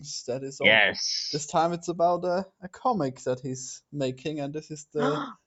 That is all. Yes. This time it's about a, uh, a comic that he's making, and this is the